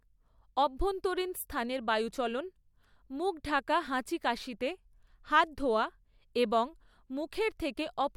অভ্যন্তরীণ স্থানের বায়ুচলন, মুখ ঢাকা হাঁচি কাশিতে, হাত ধোয়া এবং মুখের থেকে